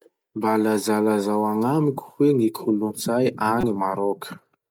Mba lazalazao agnamiko hoe ny kolotsay agny Maroc?